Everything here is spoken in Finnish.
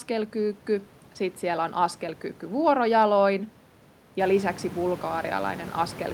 askelkyykky, sitten siellä on askelkyykky vuorojaloin ja lisäksi bulgaarialainen askelkyykky,